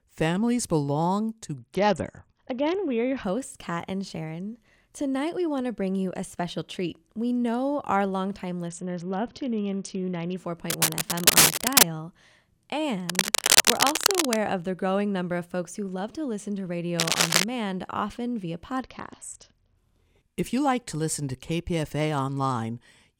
Families belong together. Again, we are your hosts, Kat and Sharon. Tonight, we want to bring you a special treat. We know our longtime listeners love tuning into 94.1 FM on the dial, and we're also aware of the growing number of folks who love to listen to radio on demand, often via podcast. If you like to listen to KPFA online,